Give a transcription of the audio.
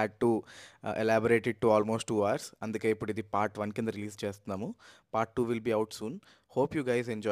had to uh, elaborate it to almost 2 hours and the put the part 1 kind release just now. part 2 will be out soon hope you guys enjoy